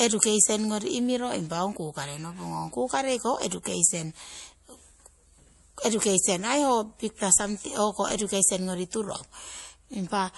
education koring turong. Impah